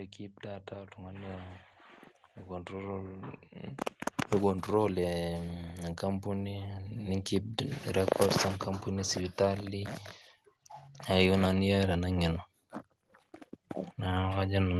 aikip data, oltung'ani oi control enkampuni, ni keep records esipitali, neyieu naa niata ena ng'eno. Neeku kajo nanu